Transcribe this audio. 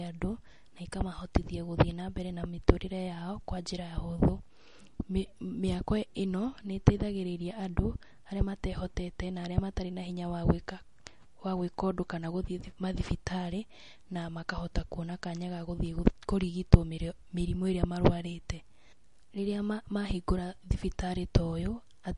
andũ, na ikamahotithia gũthiĩ na mbere na mĩtũrĩre yao, kwa njĩra hũthũ. Mĩako ĩno, nĩ ĩteithagĩrĩria andũ, arĩa matehotete, na arĩa matarĩ na hinya wa gwĩka wa gwĩka ũndũ kana gũthiĩ mathibitarĩ, na makahota kuona kanya ga gũthiĩ kũrigitwo mĩrimũ ĩrĩa marũarĩte. Rĩrĩa mahingũra thibitarĩ ta ũyũ,